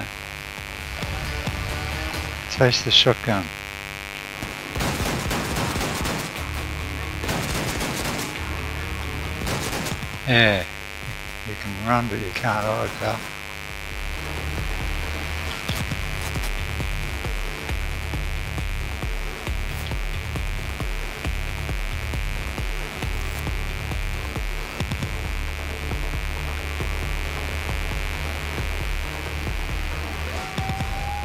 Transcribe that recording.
Taste the shotgun. Yeah, you can run, but you can't hide, pal.